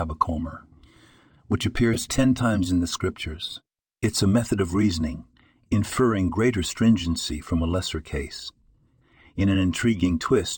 vachomer which appears ten times in the Scriptures. It's a method of reasoning, inferring greater stringency from a lesser case. In an intriguing twist,